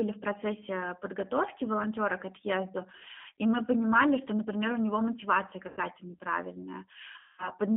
в процессе подготовки волонтера к отъезду, и мы понимали, что, например, у него мотивация какая-то неправильная. под